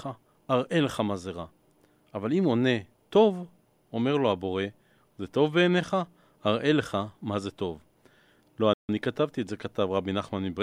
אראה לך מה זה רע. אבל אם עונה טוב, אומר לו הבורא, זה טוב בעיניך, אראה לך מה זה טוב. לא אני כתבתי את זה, כתב רבי נחמן